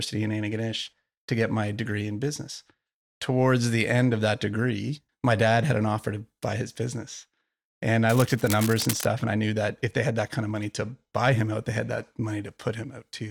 in Antigonish to get my degree in business. Towards the end of that degree, my dad had an offer to buy his business. And I looked at the numbers and stuff, and I knew that if they had that kind of money to buy him out, they had that money to put him out too.